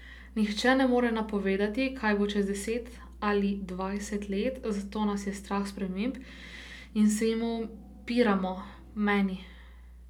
Nihče ne more napovedati, kaj bo čez deset ali dvajset let, zato nas je strah sprememb in se jim upiramo, meni.